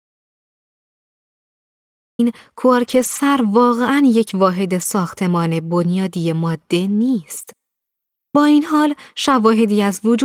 کوارک سر واقعا یک واحد ساختمان بنیادی ماده نیست. با این حال شواهدی از وجود